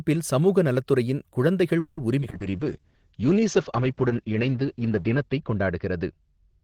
சமூக நலத்துறையின் குழந்தைகள் உரிமைகள் பிரிவு, யுனிசெஃப் அமைப்புடன் இணைந்து இந்த தினத்தைக் கொண்டாடுகிறது.